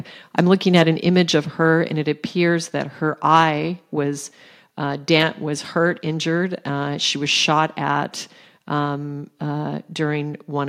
I'm looking at an image of her, and it appears that her eye was. Uh, Dant was hurt, injured. Uh, she was shot at um, uh, during one